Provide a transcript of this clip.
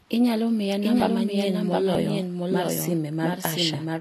inyalo miya namba manyien moloyo mar sime mar Asha